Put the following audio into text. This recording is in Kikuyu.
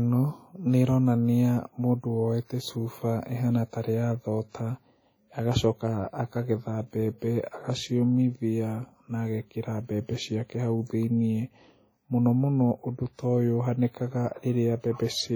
ĩno nĩ ĩronania mũndũ woyete cuba ĩhana tarĩ ya thota agacoka akagetha mbembe agaciũmithia na agekĩra mbembe ciake hau thĩiniĩ, mũno mũno ũndũ ta ũyũ ũhanĩkaga rĩrĩa mbembe